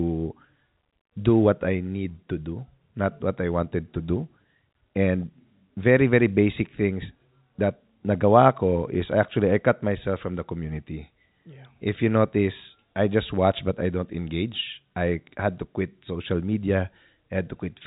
to do what I need to do, not what I wanted to do. And very, very basic things that nagawa ko is actually I cut myself from the community. Yeah. If you notice, I just watch but I don't engage. I had to quit social media. I had to quit